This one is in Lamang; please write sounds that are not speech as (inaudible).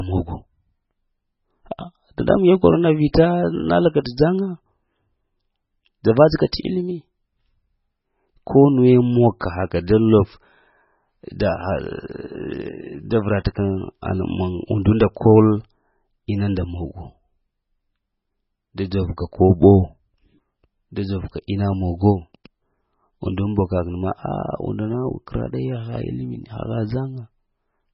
mogo, a dada muŋe kor na vita lalaka t jaŋa dzava-dzava ka t ilimi, ko nuwe mog ka haka ɗa zluv da ha (hesitation) da vrat ka aləŋ undu nda kol inu nda mogu. Da dzov ka koɓo, da dzov ka ina mogo undən bogahini ma, "a" und na gradiya ha illimi, ha jaŋa,